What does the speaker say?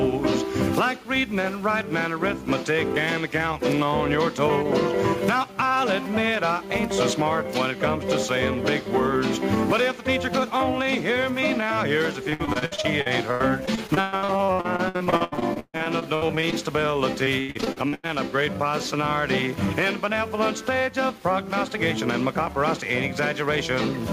knows, like reading and writing and arithmetic and counting on your toes. Now, I'll admit I ain't so smart when it comes to saying big words, but if the teacher could only hear me now, here's a few that she ain't heard. Now, I'm a man of no mean stability, a man of great personality, in a benevolent stage of prognostication, and my ain't exaggeration.